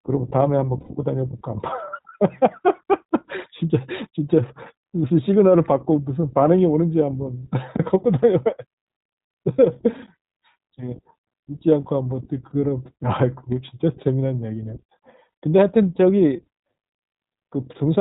그럼 다음에 한번 걷고 다녀볼까? 진짜 진짜 무슨 시그널을 받고 무슨 반응이 오는지 한번 걷고 다녀봐야지. 잊지 않고 한번 또 그거는 아 그거 진짜 재미난 얘기네 근데 하여튼 저기 그